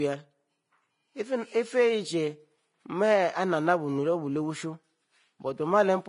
oble kilu, mu ahiel nap-napb okilu lehushu